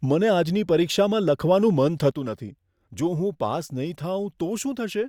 મને આજની પરીક્ષામાં લખવાનું મન થતું નથી. જો હું પાસ નહીં થાઉં તો શું થશે?